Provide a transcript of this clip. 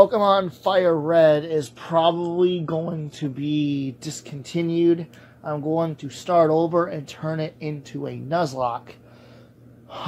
Pokemon Fire Red is probably going to be discontinued. I'm going to start over and turn it into a Nuzlocke.